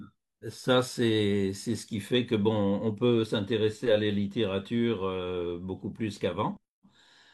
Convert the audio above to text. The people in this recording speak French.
ça c'est c'est ce qui fait que bon, on peut s'intéresser à la littérature euh, beaucoup plus qu'avant.